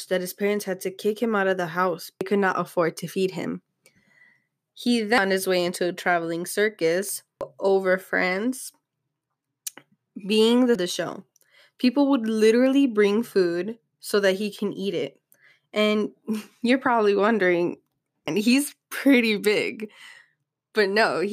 that his parents had to kick him out of the house because they could not afford to feed him. He then found his way into a traveling circus go over France, being the of the show. People would literally bring food so that he can eat it. And you're probably wondering, he's pretty big. But no, he